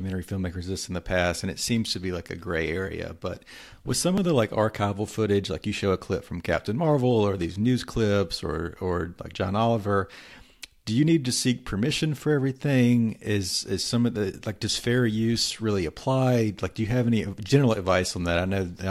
filmmakers this in the past, and it seems to be like a gray area. But with some of the like archival footage, like you show a clip from Captain Marvel or these news clips or or like John Oliver, do you need to seek permission for everything? Is is some of the like does fair use really apply? Like, do you have any general advice on that? I know